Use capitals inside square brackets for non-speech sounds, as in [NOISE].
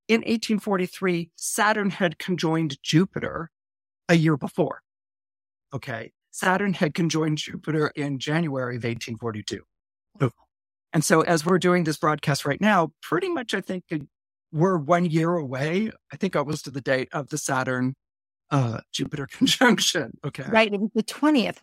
in 1843, Saturn had conjoined Jupiter a year before. Okay. Saturn had conjoined Jupiter in January of 1842. And so, as we're doing this broadcast right now, pretty much I think uh, we're one year away, I think almost to the date of the Saturn uh, Jupiter [LAUGHS] conjunction. Okay. Right. It was the 20th,